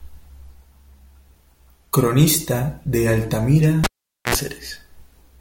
Cronista de Altamira de Cáceres.